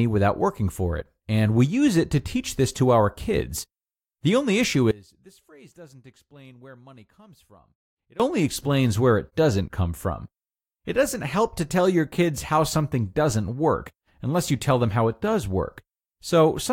without working for it and we use it to teach this to our kids. The only issue only explains where it doesn't come from. It doesn't help to tell your kids how something doesn't work unless you tell them how it does work. So, some